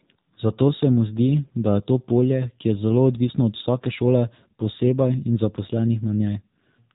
Zato se mu zdi, da je to polje, ki je zelo odvisno od vsake šole posebej in zaposlenih na njej.